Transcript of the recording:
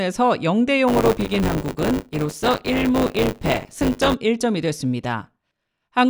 0대 0으로 비긴 한국은 이로써 1무 1패, 승점 1점이 됐습니다.